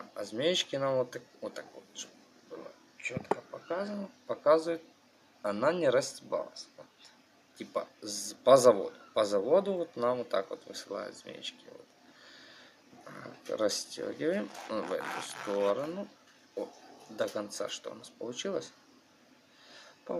а змеечки нам вот так вот, так вот четко показано, показывает, она не расстебалась. Типа по заводу. По заводу вот нам вот так вот высылают змеечки растягиваем в эту сторону. О, до конца что у нас получилось?